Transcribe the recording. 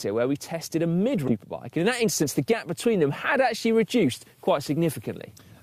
where we tested a mid superbike. And in that instance, the gap between them had actually reduced quite significantly.